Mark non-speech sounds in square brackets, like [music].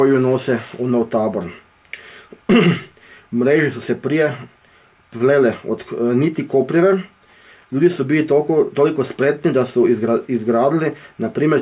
koji ju nose onda u tabor. [clears throat] Mreže su se prije plele od e, niti koprive. Ljudi su bili toliko, toliko spretni da su izgradili, na primjer,